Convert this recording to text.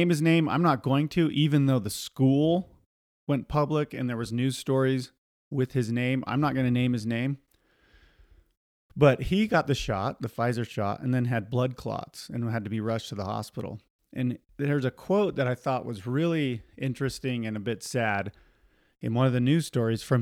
his name. I'm not going to, even though the school went public and there was news stories with his name. I'm not going to name his name but he got the shot, the Pfizer shot, and then had blood clots and had to be rushed to the hospital. And there's a quote that I thought was really interesting and a bit sad in one of the news stories from